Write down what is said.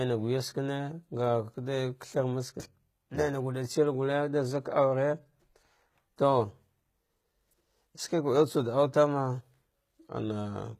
naina gaya skane nga dkade katharm, naina gule shir gule di zaka aure to ske ku'e tsa wude auta ma ana